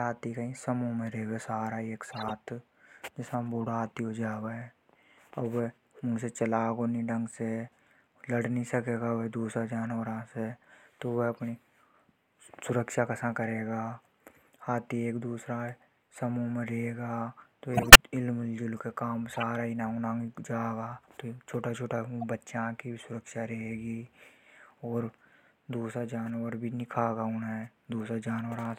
में रेगा तो मिलजुल के काम कर ले। समूह में छोटा बच्चा की भी सुरक्षा हो जावे। दूसरा जानवरा